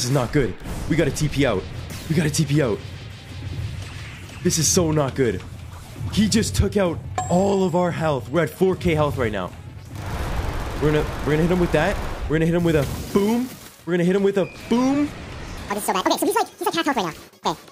is not good. We gotta TP out. We gotta TP out. This is so not good. He just took out all of our health. We're at 4k health right now. We're gonna, we're gonna hit him with that. We're gonna hit him with a boom. We're gonna hit him with a boom. Oh, this is so bad. Okay, so he's like, he's like half health right now. Okay,